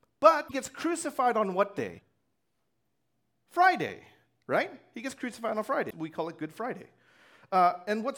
but gets crucified on what day? Friday, right? He gets crucified on Friday. we call it Good Friday. Uh, and what's